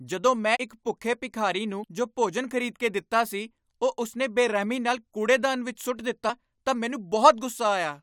ਜਦੋਂ ਮੈਂ ਇੱਕ ਭੁੱਖੇ ਭਿਖਾਰੀ ਨੂੰ ਜੋ ਭੋਜਨ ਖ਼ਰੀਦ ਕੇ ਦਿੱਤਾ ਸੀ, ਉਹ ਉਸ ਨੇ ਬੇਰਹਿਮੀ ਨਾਲ ਕੂੜੇਦਾਨ ਵਿੱਚ ਸੁੱਟ ਦਿੱਤਾ ਤਾਂ ਮੈਨੂੰ ਬਹੁਤ ਗੁੱਸਾ ਆਇਆ।